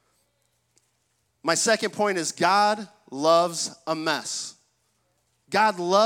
My second point is God loves a mess. God loves